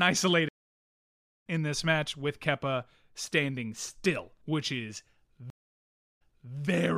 isolated in this match with Kepa standing still, which is very